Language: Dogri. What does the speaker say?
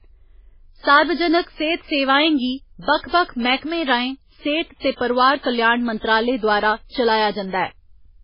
सार्वजनक सेह्त सेवाएं गी बक्ख बक्ख मैह्‌कमें राहें सेह्त ते परोआर कल्याण मंत्रालय द्वारा चलाया जंदा ऐ।